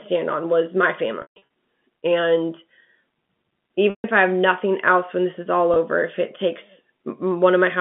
stand on was my family. And even if I have nothing else when this is all over, if it takes one of my